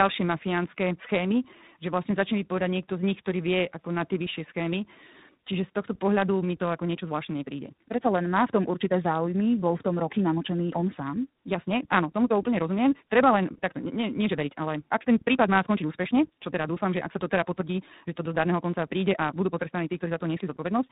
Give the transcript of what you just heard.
ďalšie mafiánske schémy, že vlastne začne vypovedať niekto z nich, ktorý vie ako na tie vyššie schémy. Čiže z tohto pohľadu mi to ako niečo zvláštne nepríde. Predsa len má v tom určité záujmy, bol v tom roky namočený on sám? Jasne, áno, tomu to úplne rozumiem. Treba len, takto, nie, nie že veriť, ale ak ten prípad má skončiť úspešne, čo teda dúfam, že ak sa to teda potvrdí, že to do zdárneho konca príde a budú potrestaní tí, ktorí za to niesli zodpovednosť,